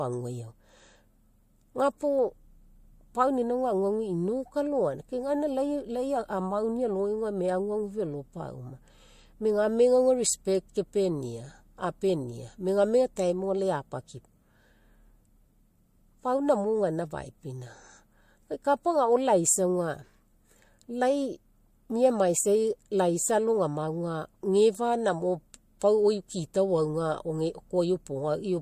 pagauai auga. Ga puo, pau inaina aguagu einoka alogaina ke gaina lai amaunii alogai auga emai aguagu felo pauma, megamega respect kepenia, apenia megamega time lai apakipo pau gamo gaina afaepinauga. Kai kapa agao laisa auga, lai miamaisai laisa alogama auga gefa gamo pau oi guitar oauga ogefa